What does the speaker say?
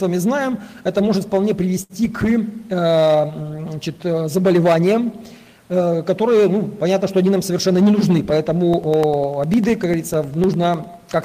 вами знаем, это может вполне привести к значит, заболеваниям, которые, ну, понятно, что они нам совершенно не нужны, поэтому обиды, как говорится, нужно как-то